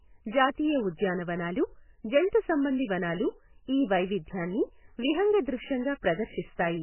జాతీయ ఉద్యానవనాలు, జంతుసంబంధి వనాలు ఈ వైవిధ్యాన్ని విహంగదృశ్యంగా ప్రదర్శిస్తాయి.